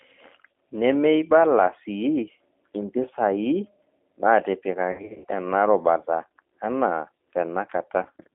Nemeibala sii impisaai natipikaki ena rubata anaa tenakata.